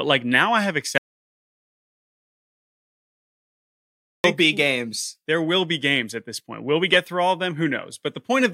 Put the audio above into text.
But like now, I have accepted will be games. There will be games at this point. Will we get through all of them? Who knows? But the point of